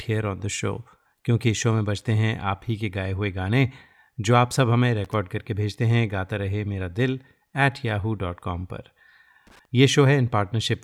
hair on the show क्योंकि show में बजते हैं आप ही के गाए हुए गाने जो आप सब हमें रिकॉर्ड करके भेजते हैं गाता रहे मेरा दिल एट याहू डॉट कॉम पर यह शो है इन पार्टनरशिप